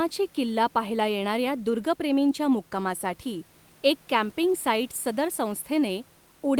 किल्ला पहायला येणाऱ्या दुर्गप्रेमींच्या मुक्कामासाठी एक कॅंपिंग साइट सदर संस्थेने